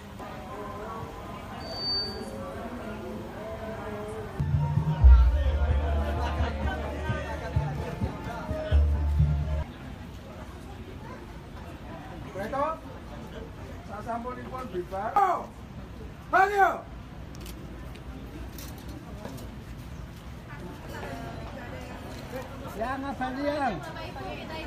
Mereka Sasampunipun bibar. Banyo.